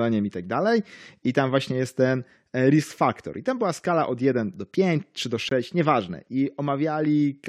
szkoleniem i tak dalej. I tam właśnie jest ten e, risk factor. I tam była skala od 1 do 5, 3 do 6, nieważne. I omawiali